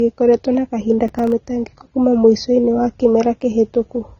nĩgĩkoretwo na kahinda ka mĩtangiko kuuma mũico- inĩ wa Kĩmera kĩhĩtũku